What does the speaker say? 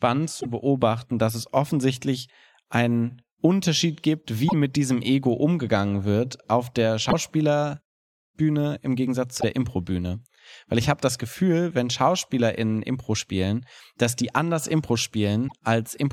spannend zu beobachten, dass es offensichtlich einen Unterschied gibt, wie mit diesem Ego umgegangen wird auf der Schauspielerbühne im Gegensatz zu der Improbühne. Weil ich habe das Gefühl, wenn SchauspielerInnen Impro spielen, dass die anders Impro spielen als